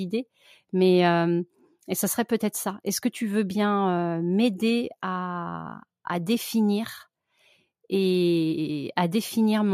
l'idée, mais ça serait peut-être ça. Est-ce que tu veux bien m'aider à, à définir et à définir mon